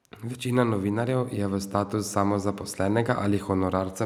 Večina novinarjev je v status samozaposlenega ali honorarca